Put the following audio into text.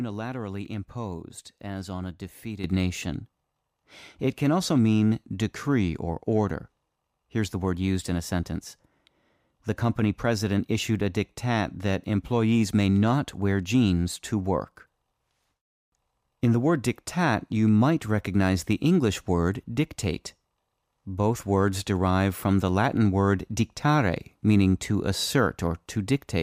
unilaterally imposed, as on a defeated nation. It can also mean decree or order. Here's the word used in a sentence. The company president issued a diktat that employees may not wear jeans to work. In the word diktat, you might recognize the English word dictate. Both words derive from the Latin word dictare, meaning to assert or to dictate,